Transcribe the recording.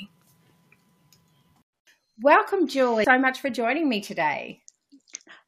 Welcome, Julie. so much for joining me today.